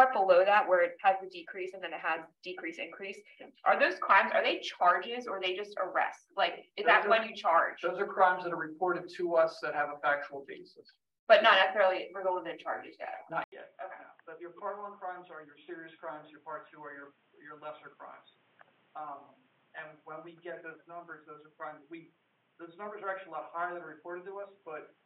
below that where it has the decrease and then it has decrease increase, are those crimes, are they charges or they just arrests? Like, is those that are, when you charge? Those are crimes that are reported to us that have a factual basis. But not necessarily to charges yet. Not yet. Okay. No. But your part one crimes are your serious crimes, your part two are your, your lesser crimes. Um, and when we get those numbers, those are crimes we, those numbers are actually a lot higher than reported to us, but